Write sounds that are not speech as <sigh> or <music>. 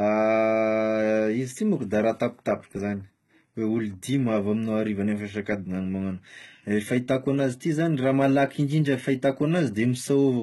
<hesitation> Izy ty monko da raha tampotampoky zany, hoe olo dimy ho avy amignao hariva nefa asasakadigny gn'hanomagnanao, e fahitako an'azy ty zany, raha malaky indrindra e fahitako an'azy de misao avao,